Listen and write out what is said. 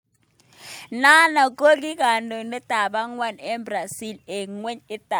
Nano go ki kondoet ap akwang en Brazil en kweng itap